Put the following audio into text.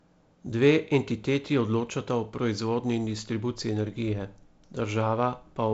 Dve entiteti odločata o proizvodnji in distribuciji energije, država pa